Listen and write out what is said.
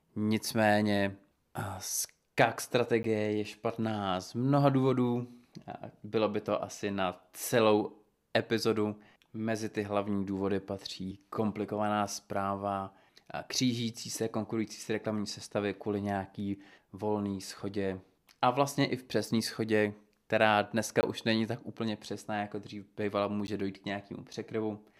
Nicméně eh, skak strategie je špatná z mnoha důvodů. Bylo by to asi na celou epizodu. Mezi ty hlavní důvody patří komplikovaná zpráva křížící se, konkurující se reklamní sestavy kvůli nějaký volný schodě a vlastně i v přesný schodě, která dneska už není tak úplně přesná, jako dřív bývala, může dojít k nějakému překryvu